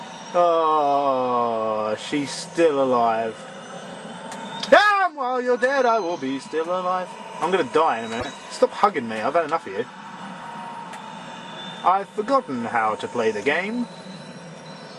Oh, she's still alive. Damn, while you're dead, I will be still alive. I'm gonna die in a minute. Stop hugging me, I've had enough of you. I've forgotten how to play the game.